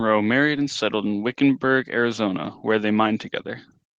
Monroe married and settled in Wickenburg, Arizona, where they mined together.